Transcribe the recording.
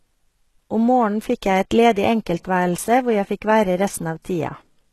Om morgenen fikk jeg et ledig enkeltværelse hvor jeg fikk være resten av tida.